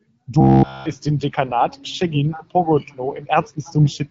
Dobra ist dem Dekanat Szczecin-Pogodno im Erzbistum